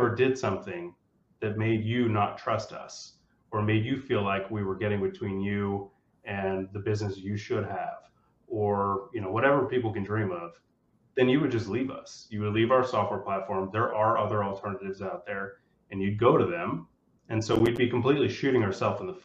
ever did something that made you not trust us or made you feel like we were getting between you and the business you should have or you know whatever people can dream of then you would just leave us. You would leave our software platform. There are other alternatives out there, and you'd go to them. And so we'd be completely shooting ourselves in the